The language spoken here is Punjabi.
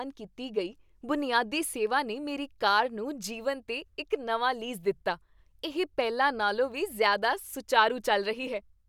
ਕੀਤੀ ਗਈ ਬੁਨਿਆਦੀ ਸੇਵਾ ਨੇ ਮੇਰੀ ਕਾਰ ਨੂੰ ਜੀਵਨ 'ਤੇ ਇੱਕ ਨਵਾਂ ਲੀਜ਼ ਦਿੱਤਾ, ਇਹ ਪਹਿਲਾਂ ਨਾਲੋਂ ਵੀ ਜ਼ਿਆਦਾ ਸੁਚਾਰੂ ਚੱਲ ਰਹੀ ਹੈ!